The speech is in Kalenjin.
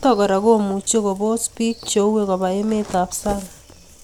kora komuchi kopunguzan piik che uoe koba emet ab sang